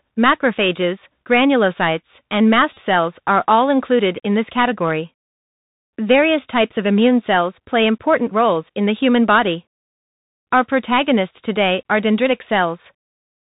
macrophages, granulocytes, and mast cells are all included in this category. Various types of immune cells play important roles in the human body. Our protagonists today are dendritic cells.